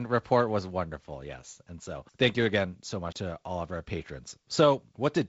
report was wonderful. Yes. And so thank you again so much to all of our patrons. So what did